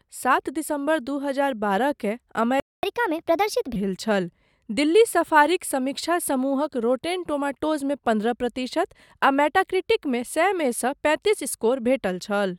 सात दिसम्बर दू हजार बारहकेँ अमेरिकामे प्रदर्शित भेल छल। दिल्ली सफारीक समीक्षा समूहक रॉटेन टोमाटोज़मे पन्द्रह प्रतिशत आ मेटाक्रिटिकमे सए मे सँ पैतीस स्कोर भेटल छल।